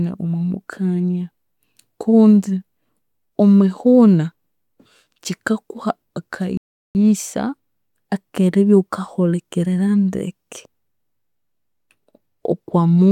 omwamukania kundi omwihuna kyikakuha akaghisa akeribya ighukahulikirira ndeke,